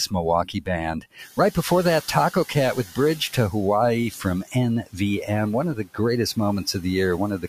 Milwaukee band. Right before that, Tacocat with Bridge to Hawaii from NVM. One of the greatest moments of the year, one of the